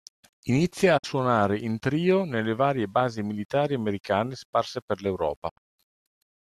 Inizia a suonare in trio nelle varie basi militari americane sparse per l'Europa.